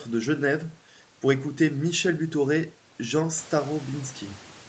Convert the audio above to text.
de Genève pour écouter Michel Butoret Jean Starobinski.